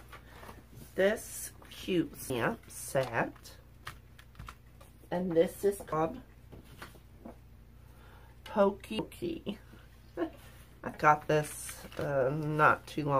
this cute stamp set. And this is called Pokey Pokey. I got this uh, not too